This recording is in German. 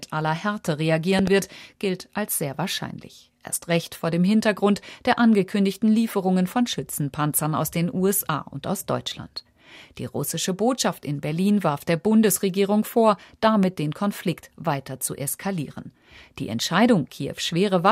aller Härte reagieren wird, gilt als sehr wahrscheinlich. Erst recht vor dem Hintergrund der angekündigten Lieferungen von Schützenpanzern aus den USA und aus Deutschland. Die russische Botschaft in Berlin warf der Bundesregierung vor, damit den Konflikt weiter zu eskalieren. Die Entscheidung, Kiew schwere